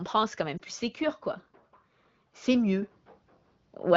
comprends, c'est quand même plus sécure, quoi. C'est mieux. Ouais,